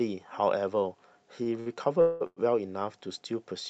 however he recovered well enough to still pursue